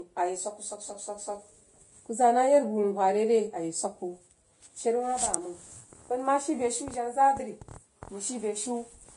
ayeh swag swag swag kuh zah yarba wuh mhaa re ayeh swag kuh ferii wah bamang nang shii beshiu